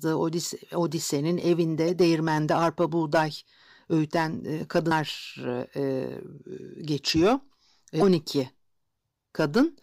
Odise, Odise'nin evinde değirmende arpa buğday öğüten e, kadınlar e, geçiyor. E, 12 kadın